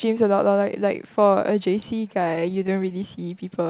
gyms a lot lor like like for a J_C guy you don't really see people